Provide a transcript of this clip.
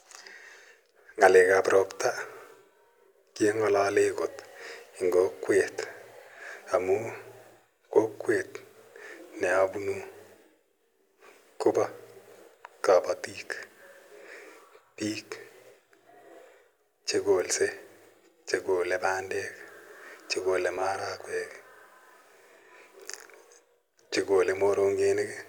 Ng'alek ap ropta keng'alalee kot eng' kokwet amu kokwet ne apunu kopa kapatik, piik chekolse, che kole pandek, che kole marakwek, che kole morongebik